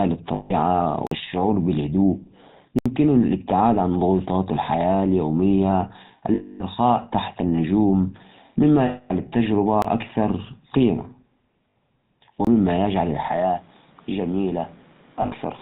عندي خيارات أكل لذيذه وكمان إذا حبيت تريح نفسك، فيه سبا ومرافق ترفيهية .التخييم حلو، بس فيه تعب مع الشغلات اللي تحتاجها من المعدات وكمان الحشرات